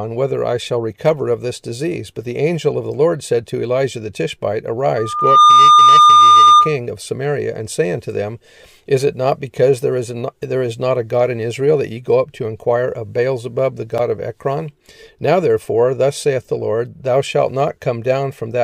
whether I shall recover of this disease. But the angel of the Lord said to Elijah the Tishbite, Arise, go up to meet the messengers of the king of Samaria, and say unto them, is it not because there is, a, there is not a God in Israel that ye go up to inquire of Baalzebub, the God of Ekron? Now therefore, thus saith the Lord, Thou shalt not come down from